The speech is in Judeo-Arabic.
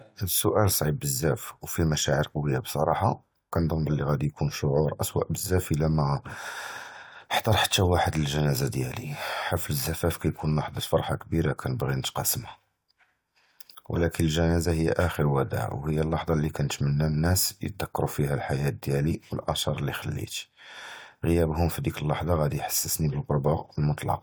הַדָּא סוּאַל סְעִיב בְּזַבַּא וְפִיה מְשַאעֵר קְוִיִּין בְּסַרַחָה, וְכנְצַנּ בְּלִי גַּאנְדִי יְקוּן שׁוּעּוּר אַסְווּא בְּזַבַּא אִילַאמָא, חַדַּר חַתָּא וַחְד אֻלְגְּ'נַאזָה דִיָּאלִי, חַפְל הַזּוּוַאג כִּתְקוּן לַחְדָה פְרְחָה קְבִירָה כּנְבְּגִי נְתַקַאסְמְהָּא, וְלָקִין הַאֻלְגְּ'נַאזָה הִי אַאַחְּר וְדָاع וְהִי הַלַּחְדָה לִי כּנְתַמַּנָּא הַנָּאס יִתְזַכְּרוּ פִיהَا הַחַיַּאת דִיָּאלִי וְהַאַתְּר לִי חַלִּית, עִזְבָאן דִיָּאלְהוּם פִי דִּיּك הַלַּחְדָה כִּיַּחְסִסְנִי בְּלַעְרָבָּה הַמֻּטְלָקָה.